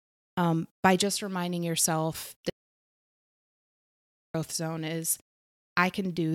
um, by just reminding yourself growth zone is I can do